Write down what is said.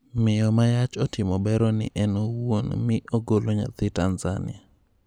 Miyo ma yach otimo bero ni en wouon mi ogolo nyathi Tanzania